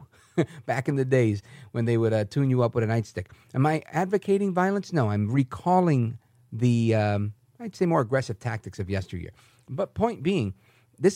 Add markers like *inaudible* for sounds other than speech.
*laughs* back in the days when they would uh, tune you up with a nightstick. Am I advocating violence? No, I'm recalling the, um, I'd say, more aggressive tactics of yesteryear. But point being, this